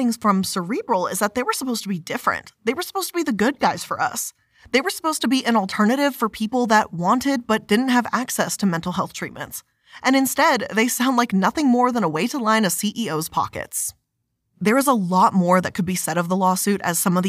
from Cerebral is that they were supposed to be different. They were supposed to be the good guys for us. They were supposed to be an alternative for people that wanted but didn't have access to mental health treatments. And instead, they sound like nothing more than a way to line a CEO's pockets. There is a lot more that could be said of the lawsuit, as some of the